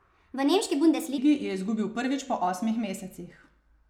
V nemški bundesligi je izgubil prvič po osmih mesecih.